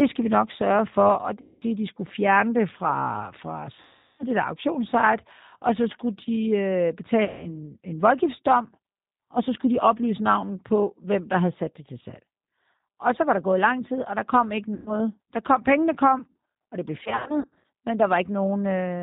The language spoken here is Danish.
Det skal vi nok sørge for, og sige, at de skulle fjerne det fra, fra sitet, det der auktionssite, og så skulle de øh, betale en, en voldgiftsdom, og så skulle de oplyse navnet på, hvem der havde sat det til salg. Og så var der gået lang tid, og der kom ikke noget. Der kom, pengene kom, og det blev fjernet, men der var ikke nogen, øh,